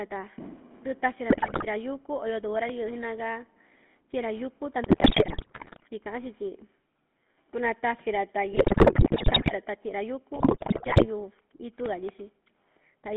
ta ndɨ'ɨ tachi‑ra ta tyi'i‑ra yúku o iyo tuku ra‑yɨɨ xi'na‑ka tyi'i‑ra yúku ta ndɨ'ɨ tachi‑ra tyi ka'an‑chi tyi tu natachi‑ra ta yɨ'ɨ na tachi‑ra ta tyi'i‑ra yúku kuatya'yu itu katyi‑chi ta